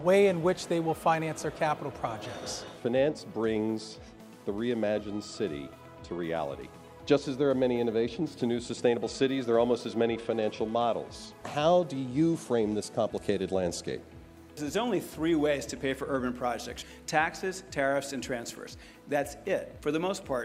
way in which they will finance their capital projects. Finance brings the reimagined city to reality. Just as there are many innovations to new sustainable cities, there are almost as many financial models. How do you frame this complicated landscape? There's only three ways to pay for urban projects, taxes, tariffs, and transfers. That's it. For the most part,